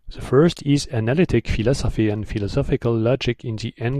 The first is analytic philosophy and philosophical logic in the